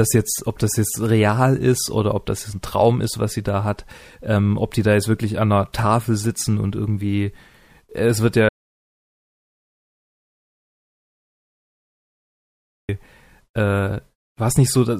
das jetzt, ob das jetzt real ist oder ob das jetzt ein Traum ist, was sie da hat, ähm, ob die da jetzt wirklich an einer Tafel sitzen und irgendwie es wird ja äh, war es nicht so,